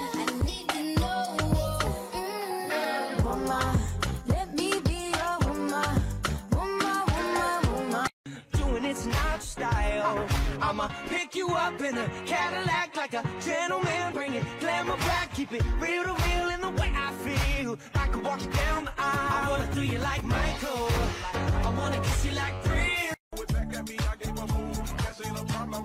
I'ma pick you up in a Cadillac like a gentleman. Bring it glamour back, keep it real to real in the way I feel. I could walk you down the aisle. I wanna do you like Michael. I wanna kiss you like.